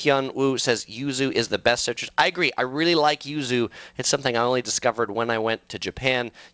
Hyun Woo says yuzu is the best citrus. I agree. I really like yuzu. It's something I only discovered when I went to Japan.